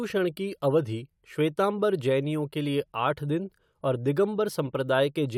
पर्यूषण की अवधि श्वेतांबर जैनियों के लिए आठ दिन और दिगंबर संप्रदाय के